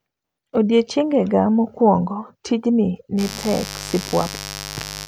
Odiechiengega mokuongo, tijni ne tek sipuap.